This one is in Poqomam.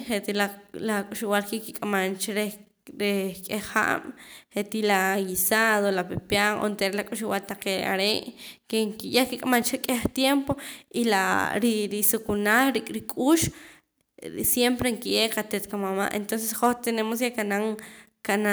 je'tii la la k'uxb'al ke kik'amam cha reh reh k'eh haab' je'tii la guisado la pepian onteera la k'uxb'al taqee' ke yah kik'amam cha k'eh tiempo y laa ri risuqunaal rek' rik'ux siempre kiye' qate't qamama' entonces hoj tenemos ke qa'nab'